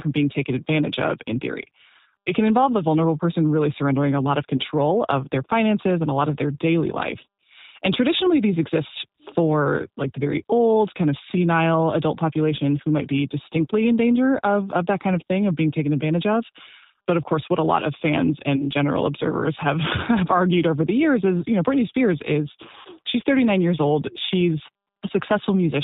from being taken advantage of, in theory. It can involve the vulnerable person really surrendering a lot of control of their finances and a lot of their daily life. And traditionally, these exist for like the very old, kind of senile adult population who might be distinctly in danger of, of that kind of thing, of being taken advantage of. But of course, what a lot of fans and general observers have have argued over the years is, you know, Britney Spears is she's 39 years old. She's a successful musician.